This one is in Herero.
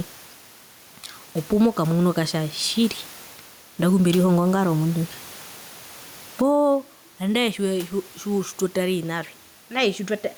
opumokamuna okatja tjiri andaku mberihonga ongaro yomundu ngwi poo tjitwatara ovina vyarwe nandae tjitwa ii